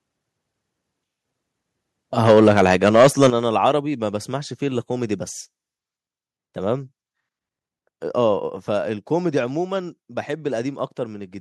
هقول لك على حاجه انا اصلا انا العربي ما بسمعش فيه الا كوميدي بس تمام اه فالكوميدي عموما بحب القديم اكتر من